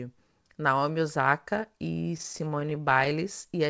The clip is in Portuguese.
Naomi Osaka e Simone Biles e a